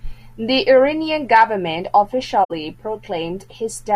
The Iranian government officially proclaimed his death